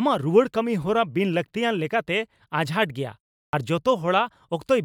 ᱟᱢᱟᱜ ᱨᱩᱣᱟᱹᱲ ᱠᱟᱹᱢᱤᱦᱚᱨᱟ ᱵᱤᱱ ᱞᱟᱹᱠᱛᱤᱭᱟᱱ ᱞᱮᱠᱟᱛᱮ ᱟᱡᱷᱟᱴ ᱜᱮᱭᱟ ᱟᱨ ᱡᱚᱛᱚ ᱦᱚᱲᱟᱜ ᱚᱠᱛᱚᱭ